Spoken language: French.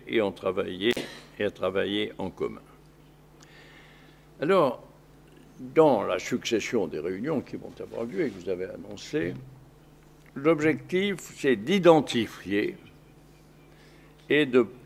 et travailler et à travailler en commun. Alors, dans la succession des réunions qui vont avoir lieu et que vous avez annoncées, l'objectif c'est d'identifier et de